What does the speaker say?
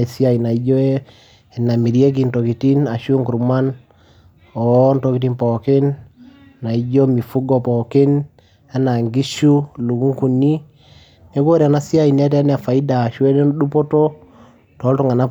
esiai naijo ee enamiriei intokitin ashu inkurman oo ntokitin pookin naijo mifugo pookin enaa inkishu, ilukung'uni. Neeku ore ena siai netaa ene faida ashu etaa endupoto toltung'anak